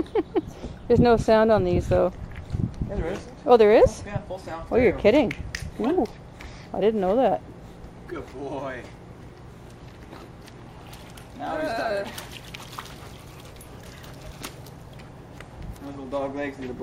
There's no sound on these though. Yeah, there is. Oh, there is? Yeah, full sound. Oh, you're kidding. Ooh, I didn't know that. Good boy. Now he's tired. Those little dog legs need a